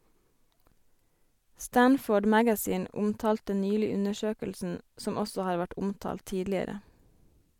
Stanford magazine omtalte nylig undersøkelsen, som også har vært omtalt tidligere.